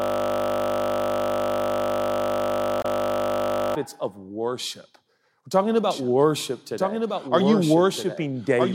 habits of worship. We're talking about worship today. Are you worshiping daily?